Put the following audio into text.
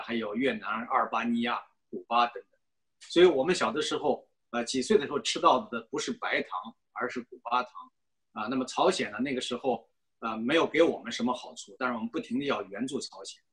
还有越南、阿尔巴尼亚、古巴等等。所以，我们小的时候。呃，几岁的时候吃到的不是白糖，而是古巴糖，啊，那么朝鲜呢？那个时候，呃，没有给我们什么好处，但是我们不停的要援助朝鲜，